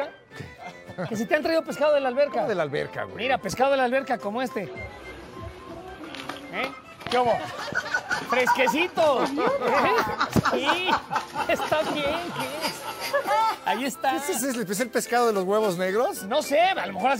Que si te han traído pescado de la alberca. de la alberca, güey. Mira, pescado de la alberca como este. ¿Eh? ¿Qué hubo? ¡Fresquecito! ¿Eh? está bien, ¿qué es? Ahí está. ese? ¿Es el pescado de los huevos negros? No sé, a lo mejor hacía